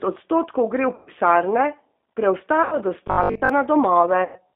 odstotkov gre v pisarne, preostalo dostavita na domove.